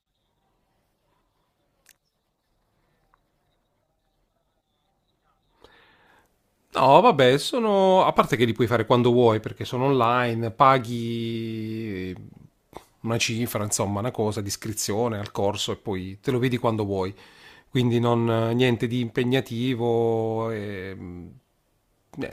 No, vabbè, sono... a parte che li puoi fare quando vuoi perché sono online, paghi una cifra, insomma, una cosa di iscrizione al corso e poi te lo vedi quando vuoi. Quindi non, niente di impegnativo, e, niente,